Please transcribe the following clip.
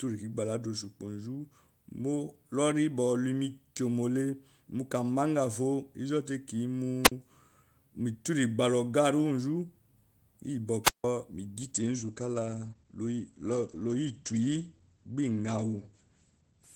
kigba la ada osukpo zu mo luri ba luyi mequomole mukanba ga foo izute kiyim turu gbala ogariu onzu iyi bokou megite enzuka layito yi gba yawu